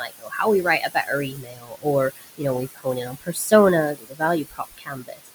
like oh how we write a better email or you know we've honed in on personas or the value prop canvas